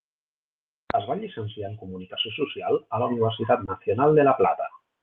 Es va llicenciar en Comunicació Social a la Universitat Nacional de la Plata.